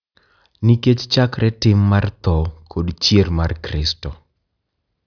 Nikech chakre tim mar tho kod chier mar Kristo,